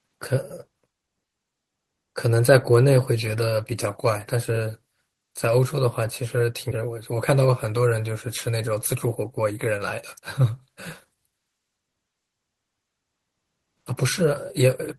可能在国内会觉得比较怪，但是在欧洲的话，其实挺实我我看到过很多人就是吃那种自助火锅，一个人来的，啊，不是也呃